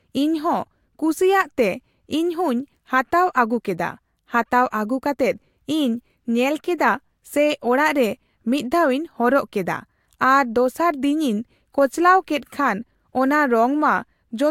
ᱤᱧ ᱦᱚᱸ ᱠᱩᱥᱤᱣᱟᱜ ᱛᱮ ᱤᱧ ᱦᱚᱸᱧ ᱦᱟᱛᱟᱣ ᱟᱹᱜᱩ ᱠᱮᱫᱟ ᱾ ᱦᱟᱛᱟᱣ ᱟᱹᱜᱩ ᱠᱟᱛᱮᱫ ᱤᱧ ᱧᱮᱞ ᱠᱮᱫᱟ ᱥᱮ ᱚᱲᱟᱜ ᱨᱮ ᱢᱤᱫ ᱫᱷᱟᱣᱤᱧ ᱦᱚᱨᱚᱜ ᱠᱮᱫᱟ, ᱟᱨ ᱫᱚᱥᱟᱨ ᱫᱤᱱᱤᱧ ᱠᱚᱪᱞᱟᱣ ᱠᱮᱫ ᱠᱷᱟᱱ ᱚᱱᱟ ᱨᱚᱝ ᱢᱟ